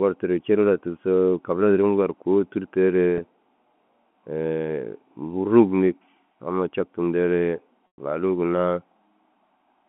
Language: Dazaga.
gortire ru cire raa tigisoo kabuled duro ûŋgu ŋa ru kuu tûrteere « bûrrub » yindig amma captindeere ŋailuu ginna